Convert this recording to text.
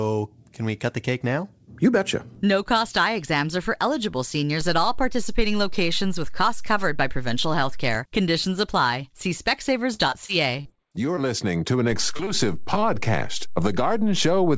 can we cut the cake now? You betcha. No cost eye exams are for eligible seniors at all participating locations with costs covered by provincial health care. Conditions apply. See specsavers.ca. You're listening to an exclusive podcast of The Garden Show with Charlie